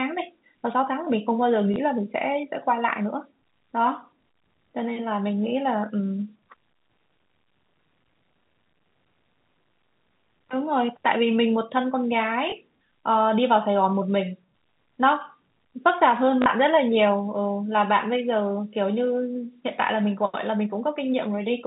tháng này, sau 6 tháng mình không bao giờ nghĩ là mình sẽ sẽ quay lại nữa. Đó, cho nên là mình nghĩ là ừ, đúng rồi, tại vì mình một thân con gái ờ, đi vào Sài Gòn một mình nó phức tạp hơn bạn rất là nhiều ừ, là bạn bây giờ kiểu như hiện tại là mình gọi là mình cũng có kinh nghiệm rồi đi